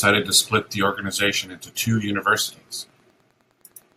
decided to split the organisation into two universities.